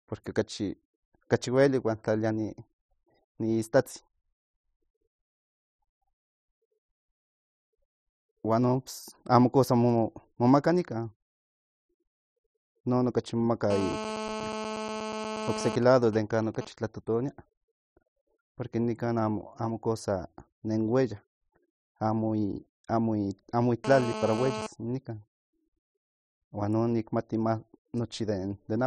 porque okachi huelik huan tik tlalilia in iistatzin huan inon amo cosa mo maka nikan inon okachi mo maka kan okseki lado kan okachi tlatotonia porque innikan amo cosa nen hueya amo ibtlali para hueyas in nikan huan inon nik mati nochi den